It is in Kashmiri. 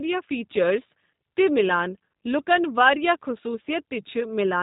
واریاہ فیٖچٲرٕز تہِ مِلان لُکَن واریاہ خۄصوٗصِیَت تہِ چھِ میلان